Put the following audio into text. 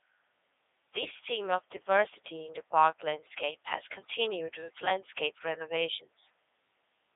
This theme of diversity in the park landscape has continued with landscape renovations.